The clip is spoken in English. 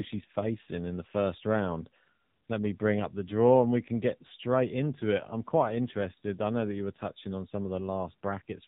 she's facing in the first round let me bring up the draw and we can get straight into it. I'm quite interested. I know that you were touching on some of the last brackets